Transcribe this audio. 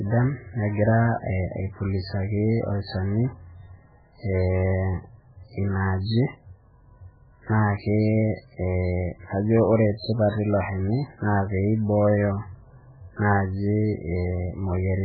sidan, negira aipulisaki olchani ina aji. naa kee ee kajo ore tipat eilo shani naa peibooyo naaji, ee imoyiaritin